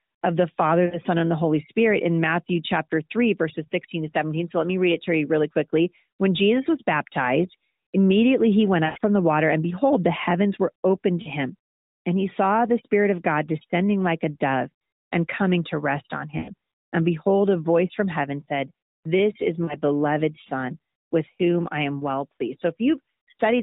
of the Father, Son, and the Holy Spirit in Matthew chapter 3, verses 16 to 17. So let me read it to you really quickly. When Jesus was baptized, immediately he went from the water, and behold, the heavens were opened him. And he saw the Spirit of God descending like a dove and coming to rest on him. And behold, a voice from heaven said, This is my beloved Son with whom I am well pleased. So if you've studied